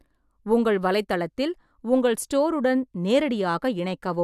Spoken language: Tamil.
உங்கள் வலைத்தளத்தில் உங்கள் ஸ்டோருடன் நேரடியாக இணைக்கவும்.